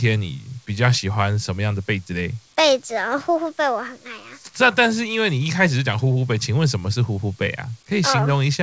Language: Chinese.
天你。比较喜欢什么样的被子嘞？被子，然后呼呼被我很爱啊。这但是因为你一开始就讲呼呼被，请问什么是呼呼被啊？可以形容一下